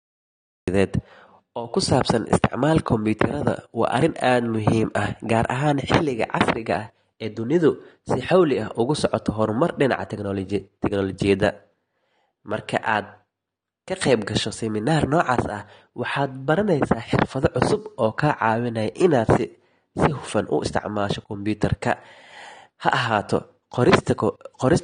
teknoolojiyeed oo ku saabsan isticmaalka kombuyuutarrada waa arrin aad u muhiim ah, gaar ahaan xilligan casriga ah ee dunidu si xawli ah ugu socoto horumar dhinaca tiknoolajiyadda. Marka aad ka qayb gasho siminaar noocaas ah, waxaad baranaysaa xirfado cusub oo kaa caawinaya inaad si hufan u isticmaasho kombuyuutarka, ha ahaato qorista